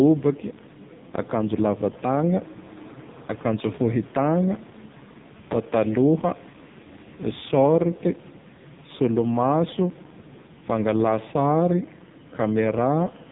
Lobaky, Akanjo lavatagna, Akanjo fohy tagna, Pataloha, Shorte, Solomaso, Fangalà sary, Kaméra,